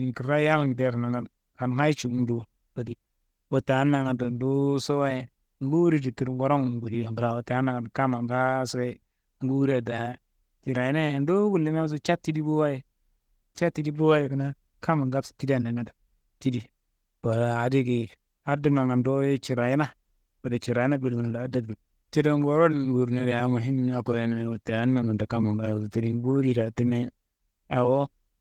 ninkrayi yalngiyero nangando kannayi ceni do kodi. Wote adi nangando duwuso wayi nguri cuyu tudu ngurongun nguri nglawo, wote adi nangando kamma ngaasoyi nguria daa noyina ye, nduwu gullimiaso ca tidi bo waye, ca tidi bo waye kuna kamma ngaaso tidia nangando tidi, waa adi geyi, adi nangando nduwu ye cirayina, wote cirayina billo, tide nguron ngurine adi awo muhim na koyina ye. Wote adi nangando kamma ngaayo tidi, nguri daa timia awo